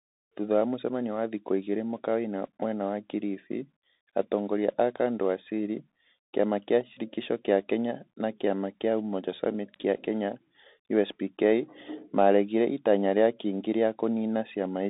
Thutha wa mũcemanio wa thikũ igĩrĩ mũkawa-inĩ mwena wa Kilifi, atongoria a Kadu Asili, kĩama kĩa Shirikisho kĩa Kenya na kĩama kĩa Umoja Summit kĩa Kenya (USPK) nĩ maaregire itanya rĩa Kingi rĩa kũniina ciama